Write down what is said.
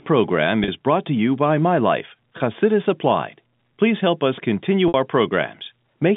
program is brought to you by My Life, Chassidus Applied. Please help us continue our programs. Make